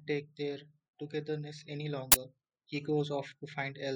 take their togetherness any longer, he goes off to find Elsa.